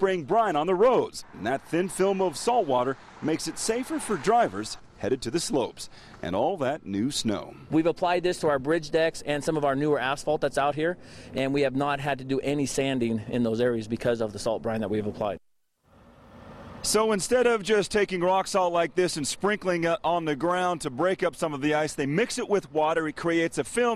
spraying brine on the roads, and that thin film of salt water makes it safer for drivers headed to the slopes and all that new snow. We've applied this to our bridge decks and some of our newer asphalt that's out here, and we have not had to do any sanding in those areas because of the salt brine that we've applied. So instead of just taking rock salt like this and sprinkling it on the ground to break up some of the ice, they mix it with water. It creates a film